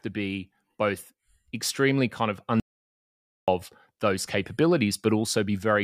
to be both extremely kind of of those capabilities, but also be very